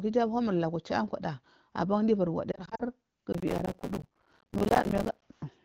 kiju huwamur lagucha aban diayu iviri wodiiri harku viyi arakudu.